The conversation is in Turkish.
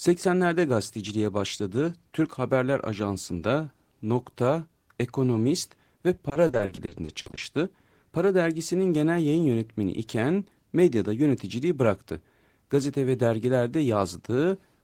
80'lerde gazeteciliğe başladı. Türk Haberler Ajansı'nda nokta Ekonomist ve Para dergilerinde çalıştı. Para dergisinin genel yayın yönetmeni iken medyada yöneticiliği bıraktı. Gazete ve dergilerde yazdığı